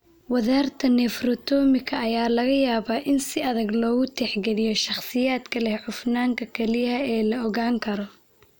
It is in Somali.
Wadarta nephrectomika ayaa laga yaabaa in si adag loogu tixgeliyo shakhsiyaadka leh cufnaanta kelyaha ee la ogaan karo.